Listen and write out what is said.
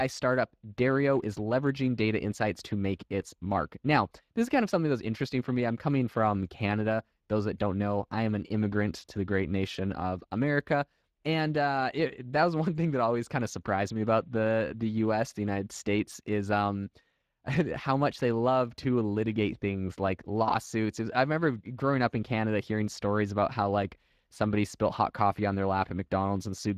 startup Dario is leveraging data insights to make its mark. Now, this is kind of something that's interesting for me. I'm coming from Canada. Those that don't know, I am an immigrant to the great nation of America. And uh, it, that was one thing that always kind of surprised me about the the U.S., the United States, is um, how much they love to litigate things like lawsuits. Was, I remember growing up in Canada, hearing stories about how like somebody spilt hot coffee on their lap at McDonald's and sued